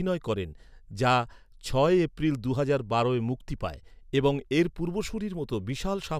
অভিনয় করেন, যা ছয় এপ্রিল দুহাজার বারোয় মুক্তি পায় এবং এর পূর্বসূরির মতো বিশাল